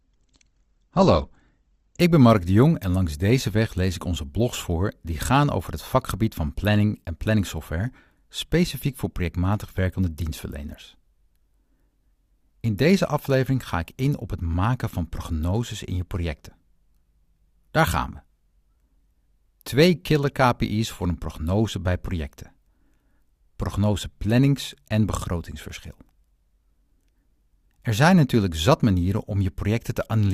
Hallo, ik ben Mark de Jong en langs deze weg lees ik onze blogs voor die gaan over het vakgebied van planning en planningsoftware, specifiek voor projectmatig werkende dienstverleners. In deze aflevering ga ik in op het maken van prognoses in je projecten. Daar gaan we. Twee killer KPI's voor een prognose bij projecten. Prognose plannings- en begrotingsverschil. Er zijn natuurlijk zat manieren om je projecten te